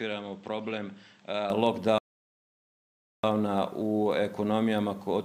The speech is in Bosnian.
problem lockdowna u ekonomijama od